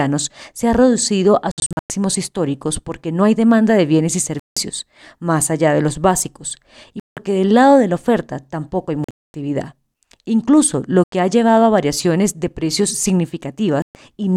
se ha reducido a sus máximos históricos porque no hay demanda de bienes y servicios, más allá de los básicos, y porque del lado de la oferta tampoco hay mucha actividad incluso lo que ha llevado a variaciones de precios significativas y